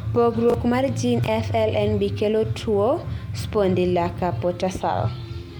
pogruok mar jin FLNB kelo tuo spondylocarpotarsal